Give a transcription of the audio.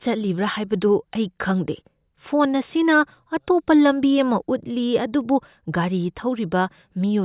ꯆꯠꯂꯤꯕ꯭ꯔꯥ ꯍꯥꯏꯕꯗꯨ ꯑꯩ ꯈꯪꯗꯦ꯫ ꯐꯣꯟ ꯑꯁꯤꯅ ꯑꯇꯣꯞꯄ ꯂꯝꯕꯤ ꯑꯃ ꯎꯠꯂꯤ ꯑꯗꯨꯕꯨ ꯒꯥꯔꯤ ꯊꯧꯔꯤꯕ ꯃꯤꯑꯣꯏ